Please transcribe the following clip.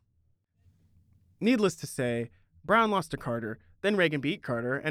Needless to say, Brown lost to Carter, then Reagan beat Carter and